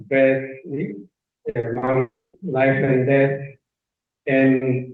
badly uh, among life and death. And